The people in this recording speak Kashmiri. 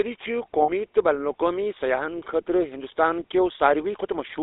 چھُ قومی تہٕ بین الاقوٲمی سیاحن خٲطرٕ ہندوستان کٮ۪و ساروٕے کھۄتہٕ مشہوٗر